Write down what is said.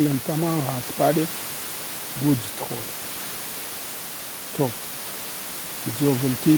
klintamaghthpaɗe gudʒthodo toh tdʒovltime,